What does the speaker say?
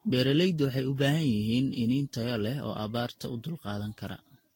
Beeralaydu waxay u baahan yihiin iniin tayo leh oo abaarta u dulqaadan kara.